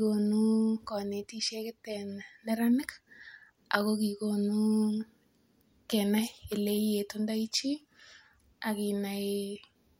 kikonu konetisiet en neranik ako kikonu kenai eleyetundoi chi ak inai